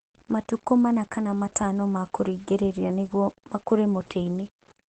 Matukũ mana kana matano ma kũrigĩrĩria nĩguo makũre mũtĩ-inĩ